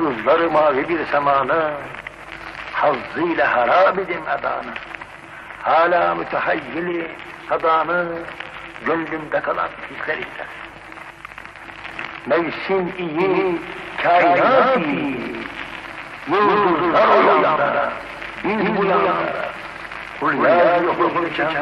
yıldızları mavi bir semanı. Hazzıyla harap edim edanı. Hala mütehayyili adanı gönlümde kalan izler izler. Mevsim iyi, kainat iyiydi. Yıldızlar o yanda, biz bu yanda. Hulya gibi hoş geçen